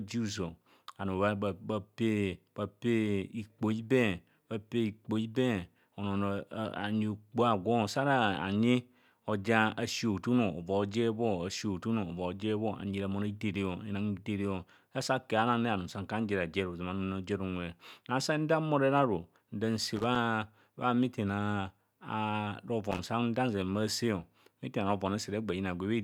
dues, bhanoo bhapay, bhapay ikpoho ibe, bhakpe ikpoho ibe. Onoo oho- onoo onyi akpoho aaywo, sa ara hanyi oja asi hothuro ova oojer bho, asi hothum no ova oojer bho anyi ramon a hithere, asa nnda mbhoro re aru, nda sebha meeting aroron sa mgba nzen bhaase ozama ado se horeghe eyina gwe bha